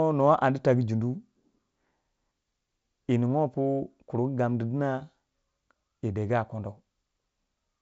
arri tagu junu yi ninguwo ku kuru gamdi kina yi de gu a kono